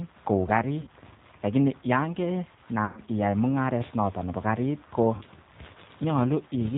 kou karit. Lakini yan kenam iyai mung'aret noton nebo karit ko nyolu